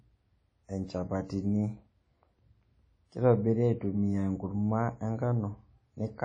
inchapatini, kitobiri aitumia enkurma e nkano